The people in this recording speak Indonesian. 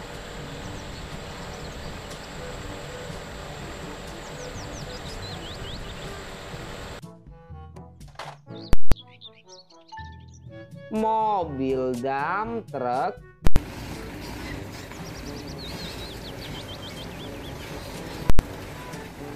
mobil dam truk